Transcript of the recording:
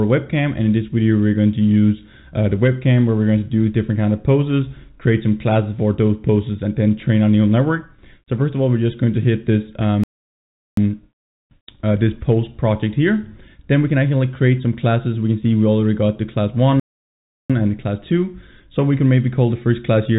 webcam. And in this video, we're going to use uh, the webcam where we're going to do different kind of poses, create some classes for those poses, and then train our neural network. So first of all, we're just going to hit this, um, uh, this pose project here. Then we can actually create some classes. We can see we already got the class one and the class two. So we can maybe call the first class here